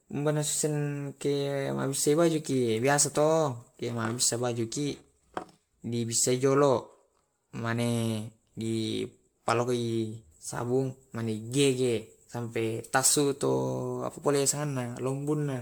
manessengke masesewai yaki biasa to di bissai jolo, mane di pallogoi sabung manu gegge sampai tassu tu apa pole sana longbuna